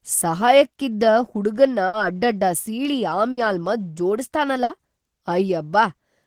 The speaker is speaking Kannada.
ಸಹಾಯಕ್ಕಿದ್‌ ಹುಡ್ಗನ್ನ ಅಡ್ಡಡ್ಡ ಸೀಳಿ ಆಮ್ಯಾಲ್‌ ಮತ್‌ ಜೋಡಸ್ದಾನಲ.. ಅಯ್ಯಬ್ಯಾ!